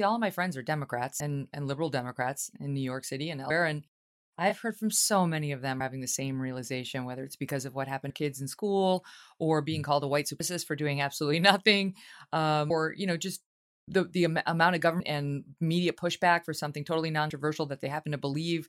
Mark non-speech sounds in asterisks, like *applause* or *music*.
all of my friends are Democrats and, and liberal Democrats in New York City and elsewhere. And I've heard from so many of them having the same realization, whether it's because of what happened kids in school or being called a white supremacist for doing absolutely *laughs* nothing, um, or, you know, just the, the am- amount of government and media pushback for something totally non controversial that they happen to believe,